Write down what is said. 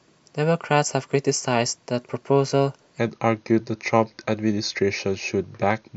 democrats have criticised that proposal and argued the Trump administration should back